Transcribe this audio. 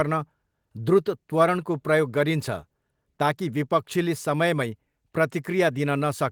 गर्न द्रुत त्वरणको प्रयोग गरिन्छ ताकि विपक्षीले समयमै प्रतिक्रिया दिन नसकून्।